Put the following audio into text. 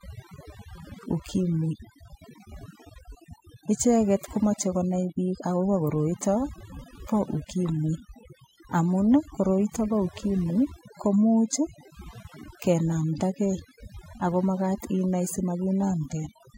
ukimwi icheget komochei konai biik akobo koroito bo ukimwi amun koroito bo ukimwi komuuch kenamdakei akomakat inai simakinamten